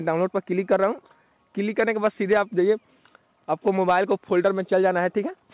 download पर click कर रहा हूँ क्लिक करने के बाद सीधे आप जाइए आपको मोबाइल को फोल्डर में चल जाना है ठीक है